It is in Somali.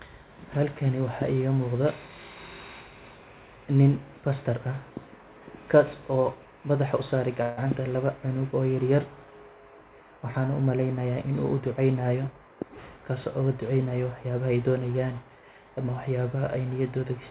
Halkani waxaa iiga muuqdaa nin pastar ah, kaas oo madaha u saaray gacanta laba cunug or yeryer. Waxaana u malaynayaa in uu u ducaynaayo, kaas oo ugu ducaynaayo waxyaaba ay doonayaan ama waxyaabaha ay niyadooda